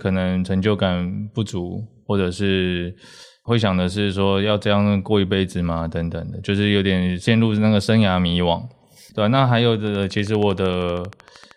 可能成就感不足，或者是会想的是说要这样过一辈子吗？等等的，就是有点陷入那个生涯迷惘，对那还有的其实我的。